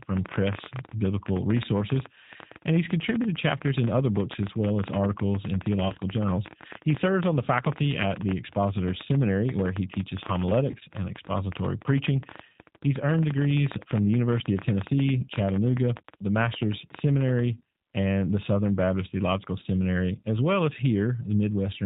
from Kress Biblical Resources. And he's contributed chapters in other books as well as articles in theological journals. He serves on the faculty at the Expositor Seminary, where he teaches homiletics and expository preaching. He's earned degrees from the University of Tennessee, Chattanooga, the Master's Seminary, and the Southern Baptist Theological Seminary, as well as here, the Midwestern